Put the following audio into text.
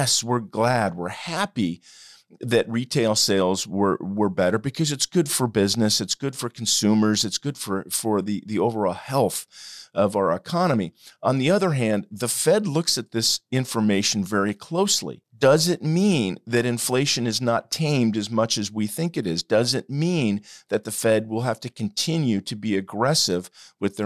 we're glad, we're happy that retail sales were were better because it's good for business, it's good for consumers, it's good for for the the overall health of our economy. On the other hand, the Fed looks at this information very closely does it mean that inflation is not tamed as much as we think it is? Does it mean that the Fed will have to continue to be aggressive with their